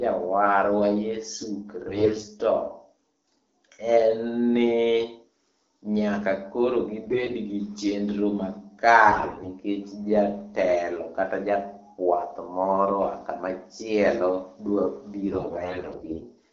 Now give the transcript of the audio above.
jawarwa Yesu Kristo, en ni nyaka koro gibedgi chendro makare. Nikech jatelo kata jakwath moro oa kamachielo dwabiro wendogi